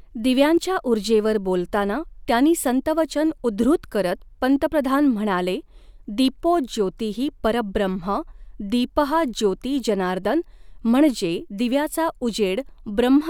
दिव्यांच्या उर्जेवर बोलताना त्यांनी संतवचन उद्धृत करत पंतप्रधान म्हणाले, दिपोज्योतिः परब्रह्म दिपःज्योती जनार्दन म्हणजे दिव्याचा उजेड